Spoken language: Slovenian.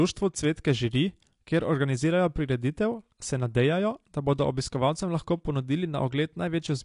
društvu Cvetke Žiri, kjer organizirajo prireditev, se nadejajo, da bodo obiskovalcem lahko ponudili na ogled največjo